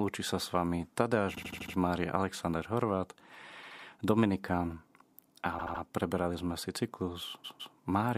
lúči sa s vami Tadeáš Mária Alexander Horvát, Dominikán a preberali sme si cyklus Mária